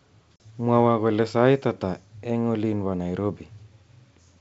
Mwowo kole sait ata eng olin bo Nairobi